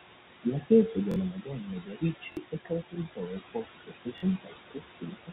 La chiesa della Madonna de' Ricci è caratterizzata dal portico seicentesco sulla facciata.